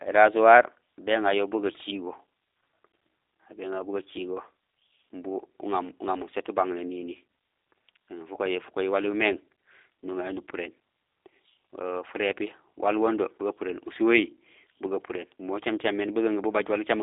Ē rasoir béŋa yo bu gacigo, aw béŋa yo bu gacigo umbu uŋa muséét ubang nénini, éni fukohi waali umééŋ, nuŋa yo nupuréén, furépi waal wondo bu gapuréén, usuwéhi bugapuréén imbi ucaméén caméén bagungi bubaj waal ucaméén